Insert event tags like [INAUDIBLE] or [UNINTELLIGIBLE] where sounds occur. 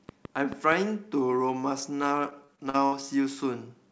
I'm flying to Romania [UNINTELLIGIBLE] now see you soon